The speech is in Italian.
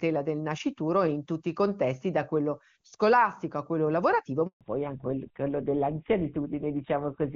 tutela del nascituro in tutti i contesti, da quello scolastico a quello lavorativo, poi anche quello dell'anzianitudine, diciamo così.